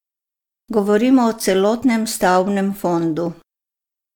Govorimo o celotnem stavbnem fondu.